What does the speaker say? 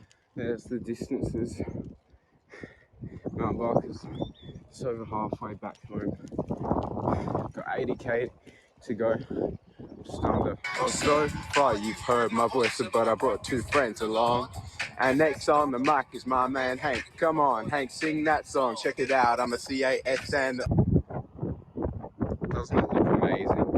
there's the distances. Mountain bikers. It's over halfway back home. Got 80k to go. Just under. Oh, so far you've heard my voice, but I brought two friends along. And next on the mic is my man Hank. Come on, Hank, sing that song. Check it out. I'm a and. Doesn't it look amazing?